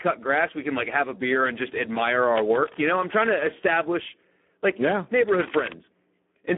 cut grass, we can like have a beer and just admire our work. You know, I'm trying to establish like yeah. neighborhood friends. And